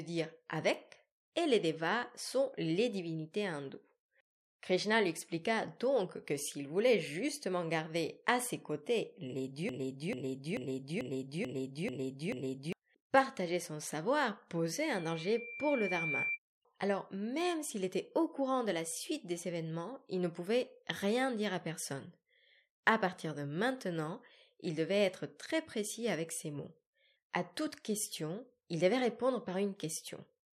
dire avec et les Devas sont les divinités hindoues. Krishna lui expliqua donc que s'il voulait justement garder à ses côtés les dieux, Partager son savoir posait un danger pour le Dharma. Alors même s'il était au courant de la suite des événements, il ne pouvait rien dire à personne. À partir de maintenant, il devait être très précis avec ses mots. À toute question, il devait répondre par une question